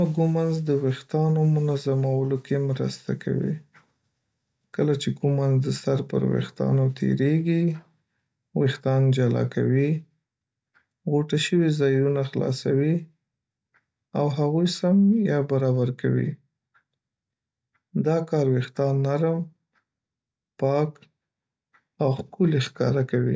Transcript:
ږمنځ د وېښتانو منظمولو کې مرسته کوي. کله چې ږمنځ د سر پر وېښتانو تېریږي، وېښتان جلا کوي، غوټه شوي ځایونه خلاصوي او هغوی سم یا برابر کوي. دا کار وېښتان نرم، پاک او ښکلي ښکاره کوي.